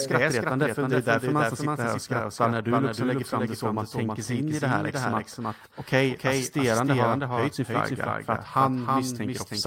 eh. det är skrattretande, för det är därför man sitter här och skrattar när du liksom lägger fram det så, man tänker sig in i det här, liksom att okej, okay, assisterande har höjt sin flagga för att han misstänker